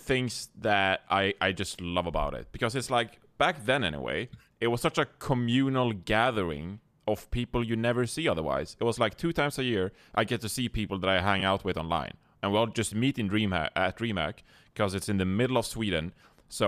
things that I, I just love about it because it's like back then anyway, it was such a communal gathering of people you never see otherwise. It was like two times a year I get to see people that I hang out with online, and we'll just meet in DreamHack at DreamHack because it's in the middle of Sweden. So